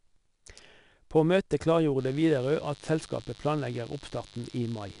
På møtet klargjorde Widerøe at selskapet planlegger oppstarten i mai.